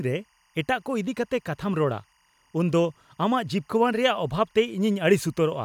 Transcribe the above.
ᱮᱴᱟᱜ ᱠᱚ ᱤᱫᱤ ᱠᱟᱛᱮ ᱠᱟᱛᱷᱟᱢ ᱨᱚᱲᱟ ᱩᱱᱫᱚ ᱟᱢᱟᱜ ᱡᱤᱯᱠᱟᱹᱣᱟᱱ ᱨᱮᱭᱟᱜ ᱚᱵᱷᱟᱵ ᱛᱮ ᱤᱧᱤᱧ ᱟᱹᱲᱤᱥ ᱩᱛᱟᱹᱨᱚᱜᱼᱟ